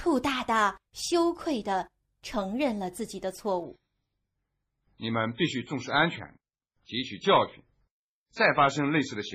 兔大大羞愧的承认了自己的错误。你们必须重视安全，汲取教训，再发生类似的行